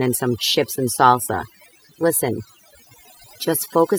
then some chips and salsa. Listen, just focus